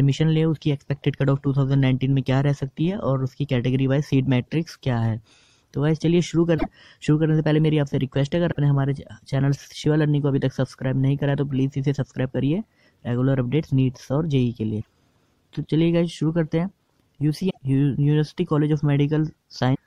admission लें उसकी expected cut off nineteen में क्या रह सकती है और उसकी कैटेगरी वाइज सीट मैट्रिक्स क्या है तो वाइज चलिए शुरू शुरू करने से पहले मेरी आपसे रिक्वेस्ट है अगर आपने हमारे चैनल शिवा लर्निंग को अभी तक सब्सक्राइब नहीं करा तो प्लीज़ इसे सब्सक्राइब करिए रेगुलर अपडेट्स नीट्स और जेई e के लिए तो चलिए गाइज शुरू करते हैं U C university college of medical science